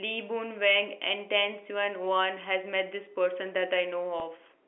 Lee Boon Wang and Tan Sin Aun has Met This Person that I know of